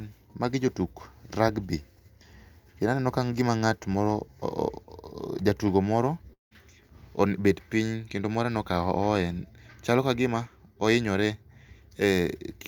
,magi jotug rugbi, aneno ka gima ng'at moro jatugo moro obet piny kendo moro aneno ka hoye . Chalo ka gima ohinyore e